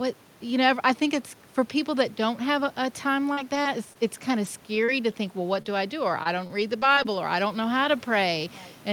what you know, I think it's for people that don't have a, a time like that, it's, it's kind of scary to think, well, what do I do? Or I don't read the Bible or I don't know how to pray. Right.